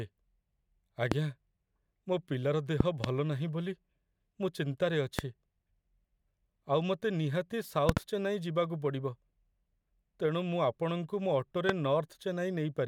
ଆଜ୍ଞା, ମୋ' ପିଲାର ଦେହ ଭଲ ନାହିଁ ବୋଲି ମୁଁ ଚିନ୍ତାରେ ଅଛି, ଆଉ ମତେ ନିହାତି ସାଉଥ ଚେନ୍ନାଇ ଯିବାକୁ ପଡ଼ିବ, ତେଣୁ ମୁଁ ଆପଣଙ୍କୁ ମୋ' ଅଟୋରେ ନର୍ଥ ଚେନ୍ନାଇ ନେଇପାରିବିନି